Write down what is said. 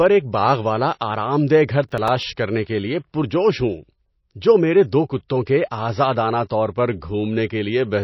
پر ایک باغ والا آرام دہ گھر تلاش کرنے کے لیے پرجوش ہوں، جو میرے دو کتوں کے آزادانہ طور پر گھومنے کے لیے